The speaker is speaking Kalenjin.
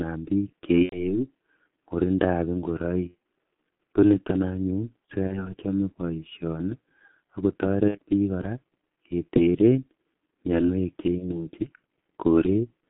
konam biik che murindab ingoraik. Konito anyun sigai achame boisioni agotaret biik kora keteren mianwek che imuchi kore